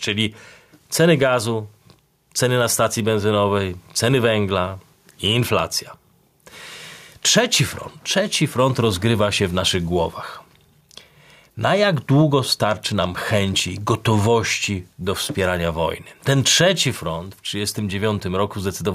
czyli ceny gazu, ceny na stacji benzynowej, ceny węgla i inflacja. Trzeci front, trzeci front rozgrywa się w naszych głowach na jak długo starczy nam chęci i gotowości do wspierania wojny. Ten trzeci front w 1939 roku zdecydował